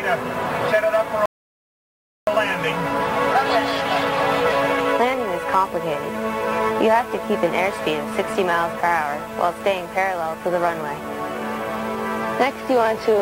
complicated. You have to keep an airspeed of 60 miles per hour while staying parallel to the runway. Next, you want to